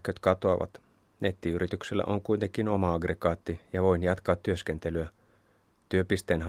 katoavat, Nettiyrityksellä on kuitenkin oma aggregaatti ja voin jatkaa työskentelyä. Työpisteen